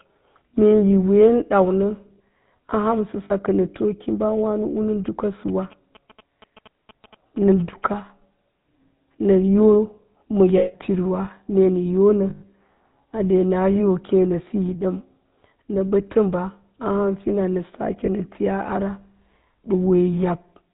meeyi ween daunə kə too kimbawáno unə dukasəwa nən yo ma yar tiriwa mee nə yona, ale naa yo kéénosiyo dən nə təmba a hamfina nə sake nə tiyaa ara ɓa wee yab,